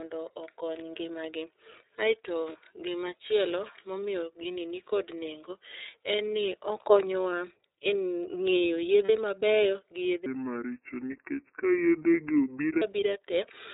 mondo okony ngima gi. Aeto gimachielo momiyo gini nikod nengo, okonyowa e ng'eyo yedhe mabeyo gi yedhe maricho. Nikech ka yedhe gi obira bira te,